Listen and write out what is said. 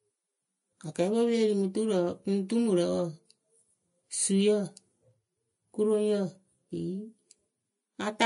Akɛɛpǝ we pɨ lée ri mɨ durǝ mɨ dumurǝ wǝǝ suyǝ kuroŋyǝ eyi ataa